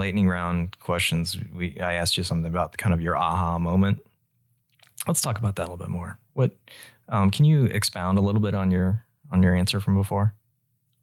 lightning round questions, we I asked you something about kind of your aha moment. Let's talk about that a little bit more. What um, can you expound a little bit on your on your answer from before?